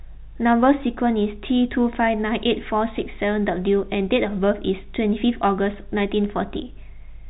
Number Sequence is T two five nine eight four six seven W and date of birth is twenty fifth August nineteen forty